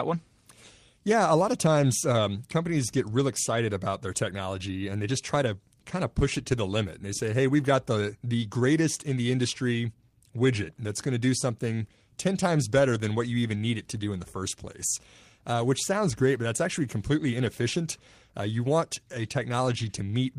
one? Yeah, a lot of times um, companies get real excited about their technology and they just try to kind of push it to the limit. And they say, hey, we've got the, the greatest in the industry widget that's going to do something 10 times better than what you even need it to do in the first place. Uh, which sounds great, but that's actually completely inefficient. Uh, you want a technology to meet